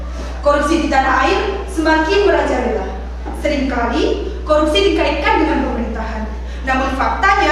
Korupsi di tanah air semakin merajalela. Seringkali, korupsi dikaitkan dengan pemerintahan. Namun faktanya,